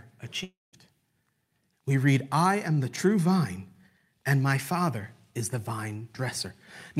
achieved. We read, I am the true vine, and my Father is the vine dresser.